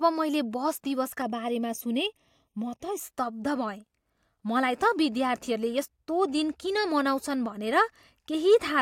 मैले बस दिवसका बारेमा सुनेँ म त स्तब्ध भएँ। मलाई त विद्यार्थीहरूले यस्तो दिन किन मनाउँछन् भनेर केही थाहा